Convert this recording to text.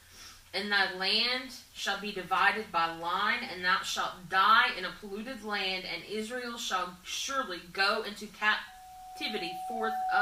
and thy land shall be divided by line, and thou shalt die in a polluted land, and Israel shall surely go into captivity forth of